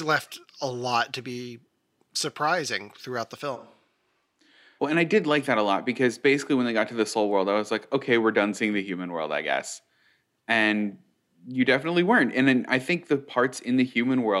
left a lot to be surprising throughout the film. Well, and I did like that a lot because basically when they got to the soul world, I was like, okay, we're done seeing the human world, I guess. And you definitely weren't. And then I think the parts in the human world